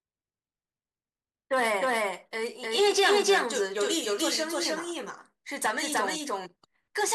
对，呃，因因为这样子就有利于做生意嘛，是咱们一种